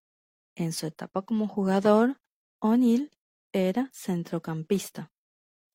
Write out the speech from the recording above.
En su etapa como jugador, O'Neill era centrocampista.